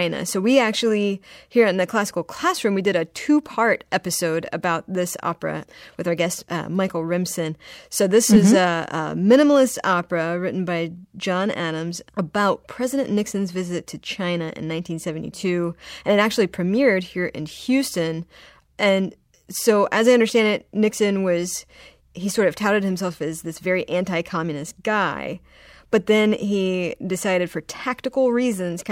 China. So, we actually, here in the classical classroom, we did a two part episode about this opera with our guest, uh, Michael Rimson. So, this mm-hmm. is a, a minimalist opera written by John Adams about President Nixon's visit to China in 1972. And it actually premiered here in Houston and so, as I understand it, Nixon was, he sort of touted himself as this very anti communist guy. But then he decided, for tactical reasons,